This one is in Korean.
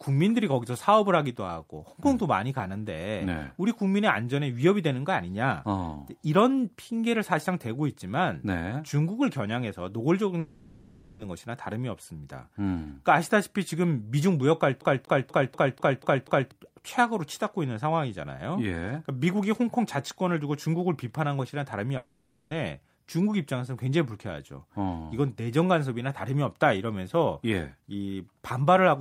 국민들이 거기서 사업을 하기도 하고 홍콩도 음. 많이 가는데 네. 우리 국민의 안전에 위협이 되는 거 아니냐 어. 이런 핑계를 사실상 대고 있지만 네. 중국을 겨냥해서 노골적인 있는 것이나 다름이 없습니다. 음. 그러니까 아시다시피 지금 미중 무역 갈등이 최악으로 치닫고 있는 상황이잖아요. 예. 그러니까 미국이 홍콩 자치권을 두고 중국을 비판한 것이나 다름이 때문에 중국 입장에서는 굉장히 불쾌하죠. 어. 이건 내정 간섭이나 다름이 없다 이러면서 예. 이 반발을 하고